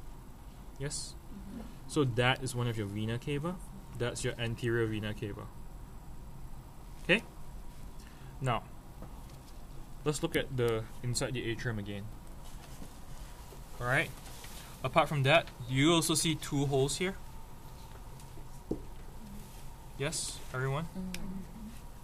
Yes? Mm -hmm. So that is one of your vena cava. That's your anterior vena cava. Okay? Now, let's look at the inside the atrium again. Alright? Apart from that, you also see two holes here. Yes, everyone? Mm -hmm.